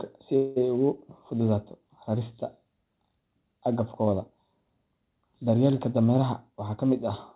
si ay ugu fududaato rarista agabkooda. Daryeelka dameeraha waxaa ka mid ah